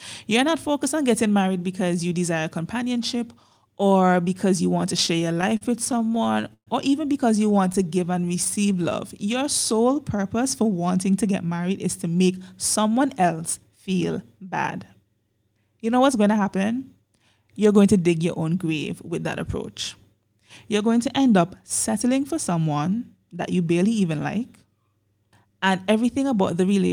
You're not focused on getting married because you desire companionship or because you want to share your life with someone, or even because you want to give and receive love. Your sole purpose for wanting to get married is to make someone else feel bad. You know what's going to happen? you're going to dig your own grave with that approach. You're going to end up settling for someone that you barely even like, and everything about the